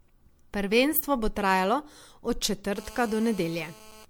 Prvenstvo bo trajalo od četrtka do nedelje.